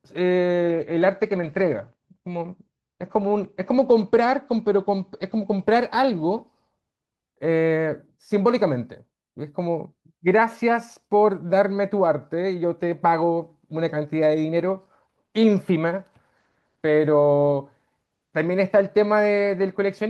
eh, el arte que me entrega. Como, es como un- es como comprar, com- pero com es como comprar algo eh, simbólicamente. Es como, gracias por darme tu arte, yo te pago una cantidad de dinero ínfima, pero también está el tema de- del coleccionismo.